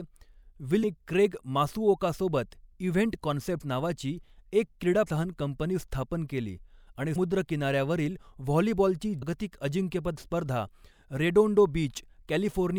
विल्कने Craig मासुओकासोबत event concepts नावाची एक क्रीडा प्रोत्साहन कंपनी स्थापन केली आणि समुद्रकिनार्यावरील व्हॉलीबॉलची जागतिक अजिंक्यपद स्पर्धा रेडोंडो बीच, कॅलिफोर्निया